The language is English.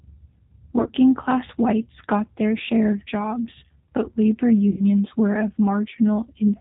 Working-class whites got their share of jobs, but labor unions were of marginal